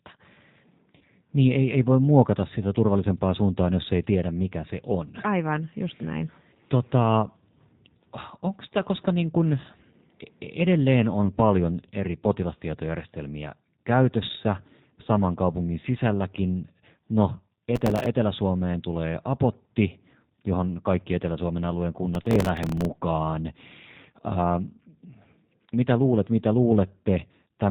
Niin, ei, ei voi muokata sitä turvallisempaa suuntaan, jos ei tiedä, mikä se on. Aivan, just näin. Tota, onko tämä, koska niin kun e-, edelleen on paljon eri potilastietojärjestelmiä käytössä – saman kaupungin sisälläkin. No, Etelä- Etelä-Suomeen tulee Apotti, johon kaikki Etelä-Suomen alueen kunnat ei lähde mukaan. Ää, äh, mitä luulet, mitä luulette,